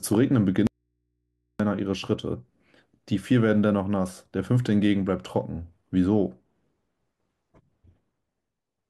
zu regnen beginnt, Männer ihre Schritte. Die vier werden dennoch nass. Der fünfte hingegen bleibt trocken. Wieso?